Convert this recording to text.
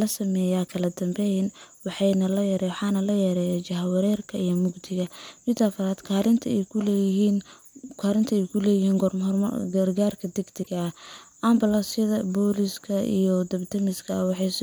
la sameeyaa kala dambeyn, waxaana la yareeyaa jahwareerka iyo mugdiga ka dhasha waddooyinka aan la iftiimin. Mida afaraad waxawaye Kaalinta ay ku leeyihiin Gurmadka Degdegga ah Ambulance-yada, booliska, iyo dab-demiska waxay si